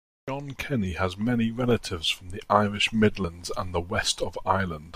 Jon Kenny has many relatives from The Irish Midlands and the West of Ireland.